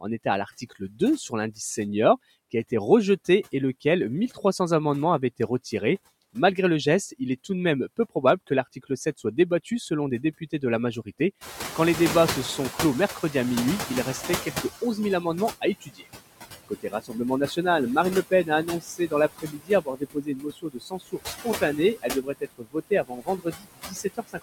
en était à l'article 2 sur l'indice senior qui a été rejeté et lequel 1300 amendements avaient été retirés. Malgré le geste, il est tout de même peu probable que l'article 7 soit débattu selon des députés de la majorité. Quand les débats se sont clos mercredi à minuit, il restait quelques 11 000 amendements à étudier. Côté Rassemblement national, Marine Le Pen a annoncé dans l'après-midi avoir déposé une motion de censure spontanée. Elle devrait être votée avant vendredi 17h55.